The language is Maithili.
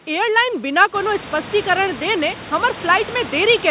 एयरलाइन बिना कोनो स्पष्टीकरण देने हमर फ्लाइटमे देरी